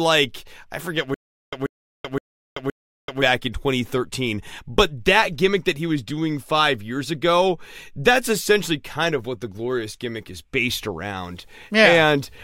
like, I forget what, back in 2013, but that gimmick that he was doing five years ago, that's essentially kind of what the Glorious gimmick is based around. Yeah. And